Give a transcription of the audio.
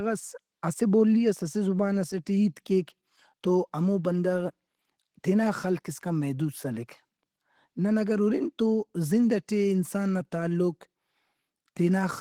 اسہ بولی ئس، اسہ زبان ئسے ٹی ہیت کیک تو ہمو بندغ تینا خلق اسکان محدود سلک۔ نن اگر ہُرن تو زند ئٹے انسان تعلق تیناخلق